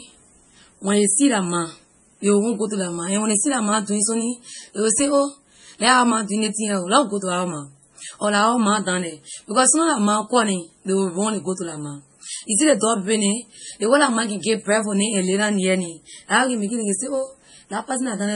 when ley see la ma ley will want go to la ma and ley see la ma doing sunni ley will say oh leh our ma doing ley thing here ho leh go to our ma or la our ma down the because soona la ma call neh ley will run ley go to la ma. you see ley dog baby neh ley way la ma can give birth with neh and lay down near neh la what can make it ley can say oh la person la down the